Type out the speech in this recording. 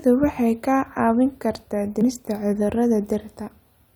waxay kaa caawin kartaa dhimista cudurrada dhirta.